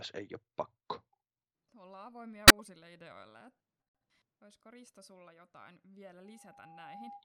jos ei ole pakko. Ollaan avoimia uusille ideoille. Olisiko Risto sulla jotain vielä lisätä näihin?